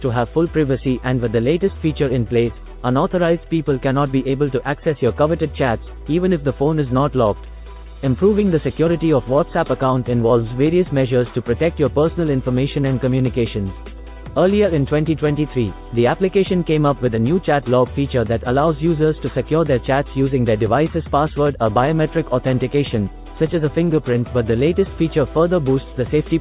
to have full privacy and with the latest feature in place, unauthorized people cannot be able to access your coveted chats, even if the phone is not locked. Improving the security of WhatsApp account involves various measures to protect your personal information and communications. Earlier in 2023, the application came up with a new chat lock feature that allows users to secure their chats using their device's password or biometric authentication, such as a fingerprint but the latest feature further boosts the safety